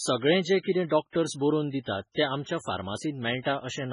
सगळें जे कितेंं डॉक्टर्स बरोवन दितात तें आमच्या फार्मसींत मेळटा अशें ना